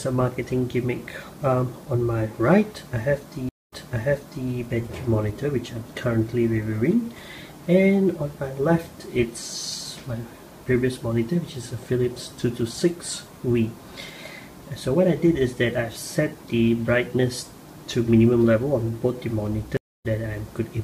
a marketing gimmick. Um, on my right, I have the BenQ monitor which I'm currently reviewing and on my left, it's my previous monitor which is a Philips 226 Wii. So what I did is that I've set the brightness to minimum level on both the monitors that I could